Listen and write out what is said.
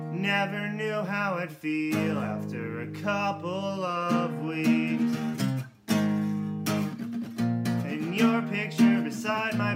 never knew how I'd feel after a couple of weeks. And your picture beside my